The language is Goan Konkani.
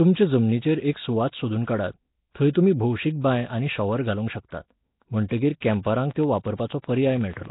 तुमचे जमनीचेर एक सुवात सोदून काडात, थंय तुमी भौशीक बांय आनी शॉवर घालूंक शकतात, म्हणटकीर कॅम्परांक त्यो वापरपाचो पर्याय मेळटलो.